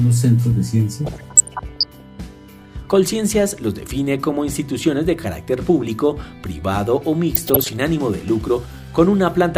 los centros de ciencia? Colciencias los define como instituciones de carácter público, privado o mixto sin ánimo de lucro, con una planta